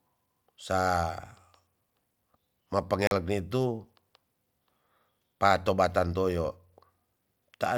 sa mapangelap nitu pato batan toyo taan